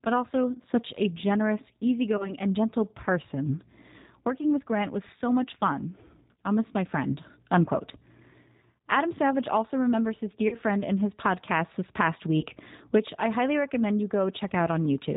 but also such a generous, easygoing, and gentle person. Working with Grant was so much fun. I'll miss my friend. Unquote. Adam Savage also remembers his dear friend in his podcast this past week, which I highly recommend you go check out on YouTube.